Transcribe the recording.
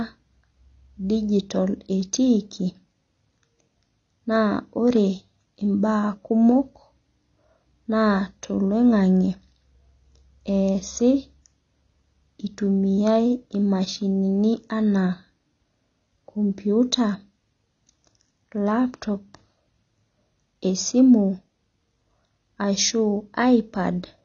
dijitol etiiki, na ore imbaa kumok naa toloing'ang'e eesi itumiai imashinini anaa computer, laptop, esimu, ashu iPad,